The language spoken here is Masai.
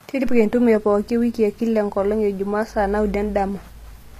tipika entumo e pooki o wiki are enkolong' e jumaa saa naudo endama